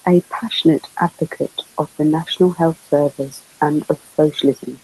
a passionate advocate of the National Health Service and of socialism.